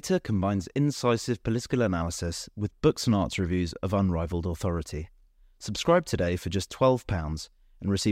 combines incisive political analysis with books and arts reviews of unrivaled authority. Subscribe today for just £12 and receive